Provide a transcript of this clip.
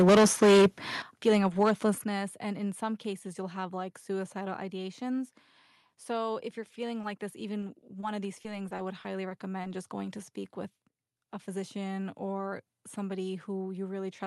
little sleep, feeling of worthlessness, and in some cases, you'll have like suicidal ideations. So, if you're feeling like this, even one of these feelings, I would highly recommend just going to speak with a physician or somebody who you really trust